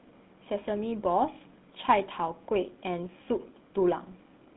Sesame Balls Chai Tow Kuay and Soup Tulang